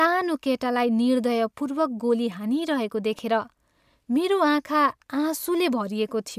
सानो केटालाई निर्दयपूर्वक गोली हानिरहेको देखेर मेरो आँखा आँसुले भरिएको थियो।